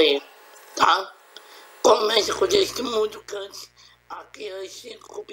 ler, tá? Começa com texto muito grande. A criança fica com